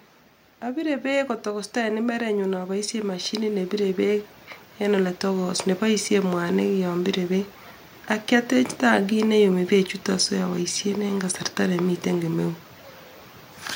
Ororun en nwogindo olebirtoi beek koit emotinwek chetokosen en mbareng'ung'.